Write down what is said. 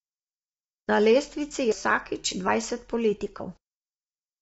Na lestvici vsakič dvajset politikov.